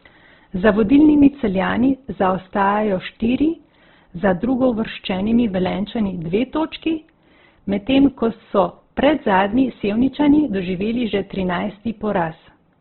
Za vodilnimi Celjani zaostajajo štiri, za drugouvrščenimi Velenjčani dve točki, medtem ko so predzadnji Sevničani doživeli že trinajsti poraz.